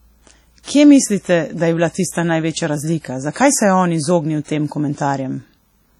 Kje mislite, da je bila tista največja razlika, zakaj se je on izognil tem komentarjem?